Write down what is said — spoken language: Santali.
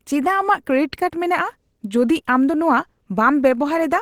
ᱪᱮᱫᱟᱜ ᱟᱢᱟᱜ ᱠᱨᱮᱰᱤᱴ ᱠᱟᱨᱰ ᱢᱮᱱᱟᱜᱼᱟ ᱡᱩᱫᱤ ᱟᱢ ᱫᱚ ᱱᱚᱣᱟ ᱵᱟᱢ ᱵᱮᱵᱚᱦᱟᱨ ᱮᱫᱟ